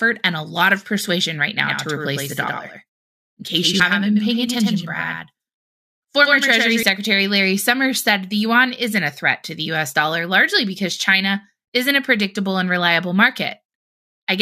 effort and a lot of persuasion right now to replace the dollar. In case you haven't been paying attention, Brad. Former Treasury Secretary Larry Summers said the yuan isn't a threat to the US dollar, largely because China isn't a predictable and reliable market. I